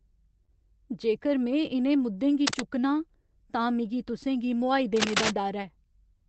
जेकर में इ'नें मुद्दें गी चुक्कनां तां मिगी तुसें गी मोहाई देने दा डर ऐ।